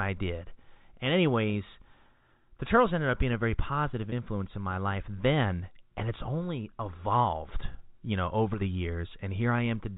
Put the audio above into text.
I did. And anyways, the turtles ended up being a very positive influence in my life then, and it's only evolved, you know, over the years. And here I am